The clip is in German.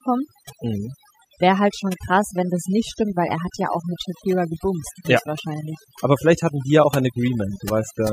Mhm. Wäre halt schon krass, wenn das nicht stimmt, weil er hat ja auch mit Shakira gebumst, höchstwahrscheinlich. Ja. Aber vielleicht hatten die ja auch ein Agreement, du weißt ja